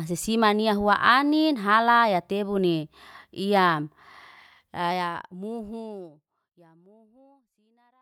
sisima nia huwa anin, hala ya tebuni. Yam aya muhu, ya muhu, sinara